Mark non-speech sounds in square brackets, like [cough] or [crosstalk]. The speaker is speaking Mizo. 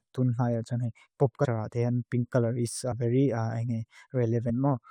[hesitation] Chun pop culture a te ian. Pink color is very [hesitation] relevant mú.